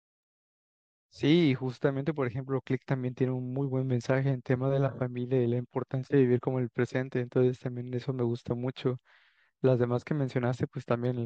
Sí, justamente, por ejemplo, Click también tiene un muy buen mensaje en tema de la familia y la importancia de vivir como el presente. Entonces, también eso me gusta mucho. Las demás que mencionaste, pues también